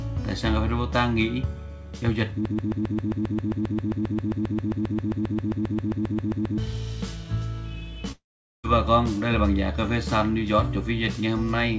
tại sao Alberto nghĩ giao dịch nên Thưa bà con, đây là bảng giá cà phê Sun New York chốt phiên dịch ngày hôm nay